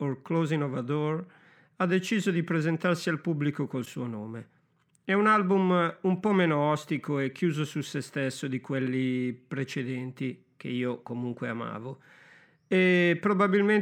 or Closing of a Door ha deciso di presentarsi al pubblico col suo nome. È un album eh, un po' meno ostico e chiuso su se stesso di quelli precedenti, che io comunque amavo, e probabilmente